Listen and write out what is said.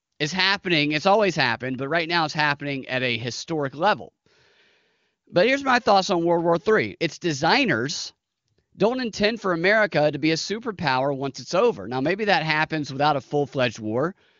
It's happening, it's always happened, but right now it's happening at a historic level. But here's my thoughts on World War III its designers don't intend for America to be a superpower once it's over. Now, maybe that happens without a full fledged war.